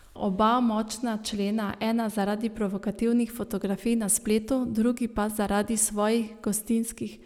Oba močna člena, ena zaradi provokativnih fotografij na spletu, drugi pa zaradi svojih gostinskih